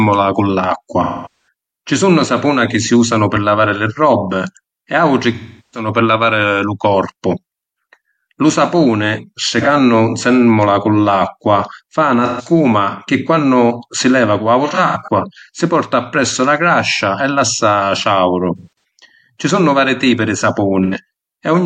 cu l’acqua. Ci sunnu sapuna chi si usanu pi lavari li robbi e autri pi lavari lu corpu. Lu sapuni stricannu ‘nsèmmula cu l’acqua, fa na scuma chi quannu si leva cu autra acqua si porta appressu la gràscia e làssa ciauru. Ci sunnu vari tipi di sapuni e